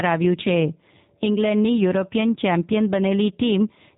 હરાવ્યું છે ઇંગ્લેન્ડની યુરોપિયન ચેમ્પિયન બનેલી ટીમ